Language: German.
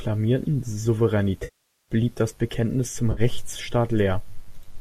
proklamierten Souveränität blieb das Bekenntnis zum Rechtsstaat leer.